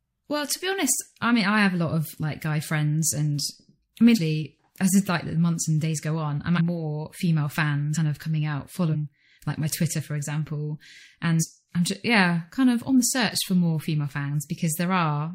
Well, to be honest, I mean, I have a lot of like guy friends, and I mean actually, as like the months and days go on, I'm more female fans. kind of coming out, following like my Twitter, for example, and I'm just yeah, kind of on the search for more female fans because there are,